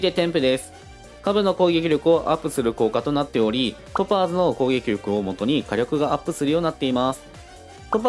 てテンプです。株の攻撃力をアップする効果となっており、トパーズの攻撃力をもとに火力がアップするようになっています。トパ